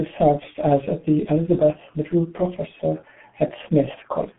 serves as the Elizabeth Drew Professor at Smith College.